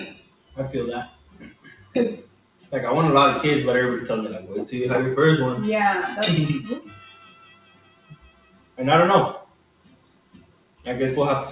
I feel that. Cause like I want a lot of kids, but everybody tells me like, wait till you have your first one. Yeah. That's, and I don't know. I guess we'll have to